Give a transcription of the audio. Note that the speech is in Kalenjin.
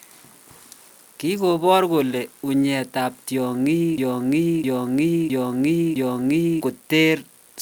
Kikobor kole unyet ab tyong'ik okoter